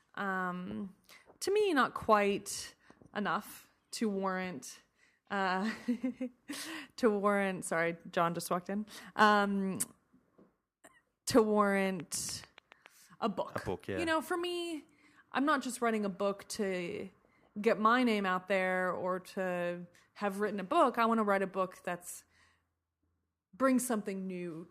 um, to me, not quite enough to warrant. Uh, to warrant, sorry, Jon just walked in. Um, to warrant a book. A book, yeah. You know, for me, I'm not just writing a book to get my name out there or to have written a book. I want to write a book that's brings something new